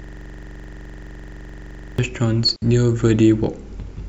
restaurants near Verde Walk